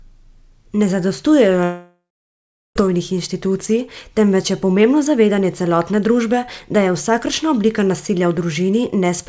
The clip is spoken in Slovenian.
Ne zadostujejo pristojnih inštitucij, temveč je pomembno zavedanje celotne družbe, da je vsakršna oblika nasilja v družini